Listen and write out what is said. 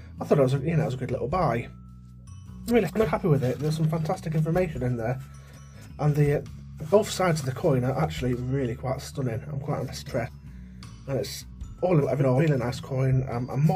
I thought it was, you know, it was a good little buy and I'm really happy with it. There's some fantastic information in there, and the uh, both sides of the coin are actually really quite stunning. I'm quite impressed, and it's all in all a really nice coin. I'm, um, I'm more